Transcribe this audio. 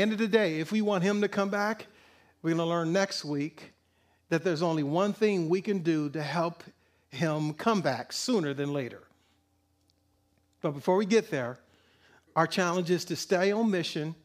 end of the day, if we want him to come back, we're going to learn next week that there's only one thing we can do to help him come back sooner than later. But before we get there, our challenge is to stay on mission